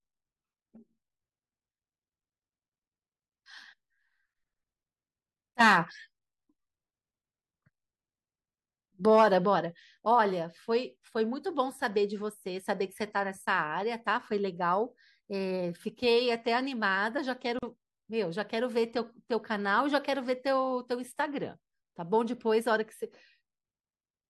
Tá. Bora, bora. Olha, foi, foi muito bom saber de você, saber que você está nessa área, tá? Foi legal. É, fiquei até animada, já quero, meu, já quero ver teu, teu canal, já quero ver teu, teu Instagram, tá bom? Depois, a hora que você...